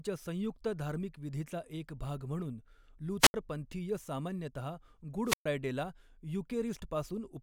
संयुक्त धार्मिक विधीचा एक भाग म्हणून, लुथर पंथीय सामान्यतः गुड फ्रायडेला युकेरिस्टपासून